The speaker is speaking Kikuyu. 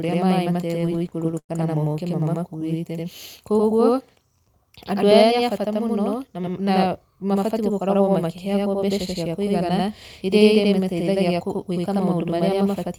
kũrĩa maĩ mategũikũrũka na moke mamakuĩte. Kũguo, andũ aya nĩ a bata mũno, na mabatiĩ gũkoragwo makĩheagwo mbeca cia kũigana, irĩa irĩmateithagia gwĩka maũndũ marĩa mabatiĩ